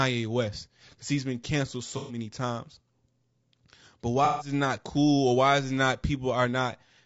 Kanye West because he's been canceled so many times. But why it not cool or why is it not people are not